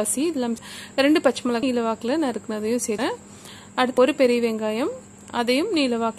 இதெல்லாம் ரெண்டு பச்சை மிளகாயும் நீலவாக்கில் நறுக்குனதையும் சேர்த்துடுறேன் அடுத்து ஒரு பெரிய வெங்காயம் அதையும் நீலவாக்கில்